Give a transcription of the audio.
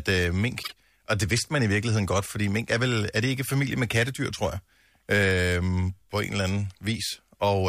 øh, mink, og det vidste man i virkeligheden godt, fordi mink er vel, er det ikke familie med kattedyr, tror jeg, øh, på en eller anden vis. Og